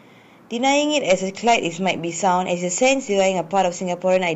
denying IT as cliche IT might sound is in A sense denying A part of Singaporean